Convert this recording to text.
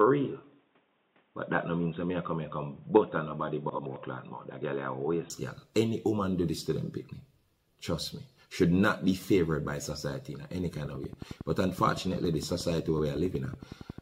real. But that no means me I come here come butter nobody but more clan more. That girl a waste girl. Any woman do this to them picnic. Trust me. Should not be favored by society in any kind of way. But unfortunately, the society where we are living in,